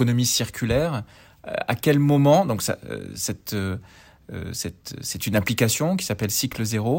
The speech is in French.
d'économie circulaire. à quel moment, donc c'est une application qui s'appelle Cycle Zéro.